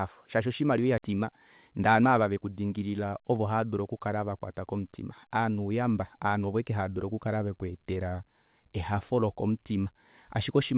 ehafo shaashi oshimaliwa ihashidulu komutima ndee aanhu ava veku dingilila ovo haadulu oku kwata komutima ovanhu ouyamba ovanhu ovo ashike haadulu oku kala vekweetela ehafo lokomutima ashike